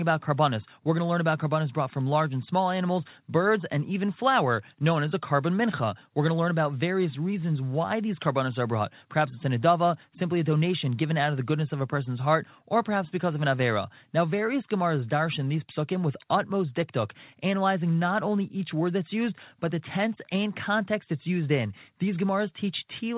about Karbanas. We're going to learn about Karbanas brought from large and small animals, birds, and even flour, known as a carbon Mincha. We're going to learn about various reasons why these Karbanas are brought. Perhaps it's an Adava, simply a donation given out of the goodness of a person's heart, or perhaps because of an Avera. Now various Gemara's darshan these psukim with utmost dikduk, analyzing not only each word that's used, but the tense and context it's used in. These Gemaras teach tile